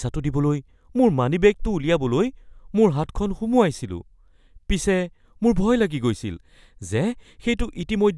পইচাটো দিবলৈ মোৰ মানিবেগটো উলিয়াবলৈ মোৰ হাতখন সোমোৱাইছিলোঁ। পিছে মোৰ ভয় লাগি গৈছিল যে সেইটো ইতিমধ্যে